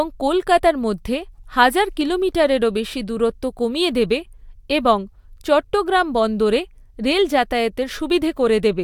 কলকাতার মধ্যে হাজার কিলোমিটারেরও বেশি দূরত্ব কমিয়ে দেবে এবং চট্টগ্রাম বন্দরে রেল যাতায়াতের সুবিধে করে দেবে।